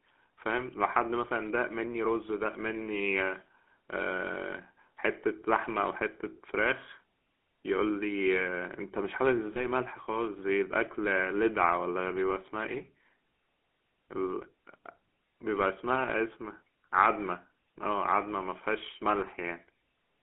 فاهم لو حد مثلا داق مني رز داق مني آه، آه، حتة لحمة أو حتة فراخ يقول لي آه، أنت مش حاطط إزاي ملح خالص زي الأكل لدعة ولا بيبقى اسمها إيه بيبقى اسمها اسم عدمة اه عدمة ما فيهاش ملح يعني